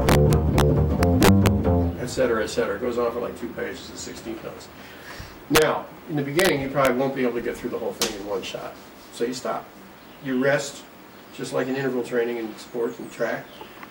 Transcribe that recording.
cetera, et cetera. It goes on for like two pages and 16 notes. Now, in the beginning, you probably won't be able to get through the whole thing in one shot. So you stop. You rest, just like in interval training in sports and track.